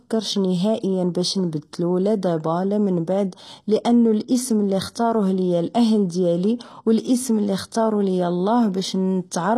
نهائيا نبدلو لا دبا لا من بعد لانه الاسم اللي ختاروه ليا الاهل ديالي و الاسم اللي ختارو ليا الله باش نتعرف